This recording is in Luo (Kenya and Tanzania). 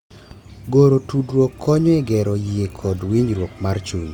Goro tudruok konyo e gero yie kod winjruok mar chuny